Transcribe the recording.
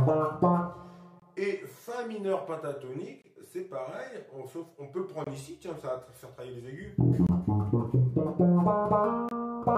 1, 3. Et Fa mineur pentatonique, c'est pareil, sauf, on peut prendre ici, tiens, ça va faire travailler les aigus.